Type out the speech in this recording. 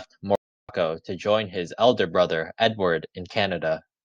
Morocco to join his elder brother Edward in Canada.